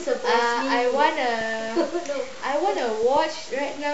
surprise me in